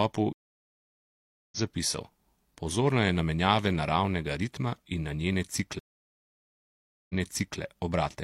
zapisal: "Pozorna je na menjave naravnega ritma in na njene cikle, obrate.